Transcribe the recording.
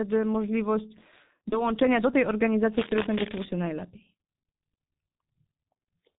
wtedy możliwość dołączenia do tej organizacji, w której będzie czuł się najlepiej.